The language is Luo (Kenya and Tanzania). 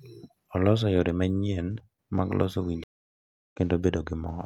Oloso yore manyien mag loso winjruok kendo bedo gi mor.